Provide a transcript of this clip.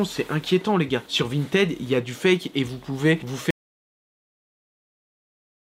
c'est inquiétant, les gars. Sur Vinted, il y a du fake et vous pouvez vous faire